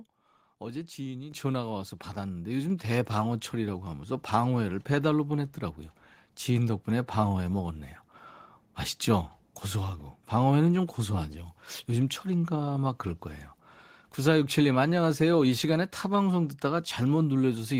어제 지인이 전화가 와서 받았는데 요즘 대방어철이라고 하면서 방어회를 배달로 보냈더라고요. 지인 덕분에 방어회 먹었네요. 맛있죠? 고소하고 방어회는 좀 고소하죠. 요즘 철인가 막 그럴 거예요. 9467님 안녕하세요. 이 시간에 타 방송 듣다가 잘못 눌러줘서